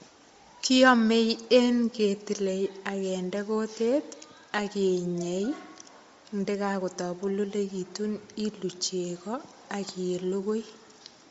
Kiame en ketile, akende kutit akinyei. Ndekakotabululekitun ilu chego, akilugui.